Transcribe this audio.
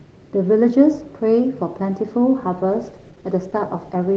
the villagers pray for plentiful harvest at the start of every